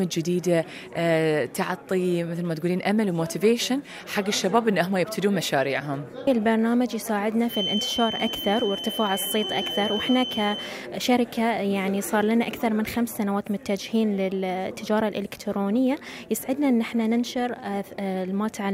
جديدة آه، تعطي مثل ما تقولين أمل وموتيفيشن حق الشباب أن هم يبتدون مشاريعهم البرنامج يساعدنا في الانتشار أكثر وارتفاع الصيت أكثر وإحنا كشركة يعني صار لنا أكثر من خمس سنوات متجهين للتجارة الإلكترونية يسعدنا أن إحنا ننشر آه، آه، ما